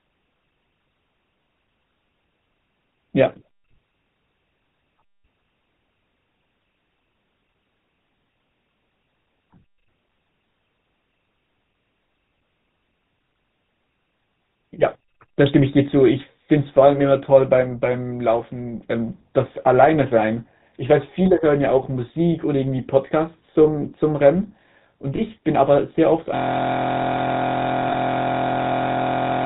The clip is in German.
ja, ja. Da stimme ich dir zu. Ich finde es vor allem immer toll beim, beim Laufen, ähm, das Alleine sein. Ich weiß, viele hören ja auch Musik oder irgendwie Podcasts zum, zum Rennen. Und ich bin aber sehr oft